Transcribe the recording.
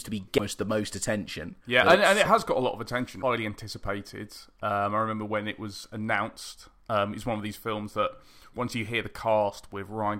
to be getting almost the most attention. Yeah, and, and, it has got a lot of attention, highly anticipated. Um, I remember when it was announced, um, it's one of these films that once you hear the cast with Ryan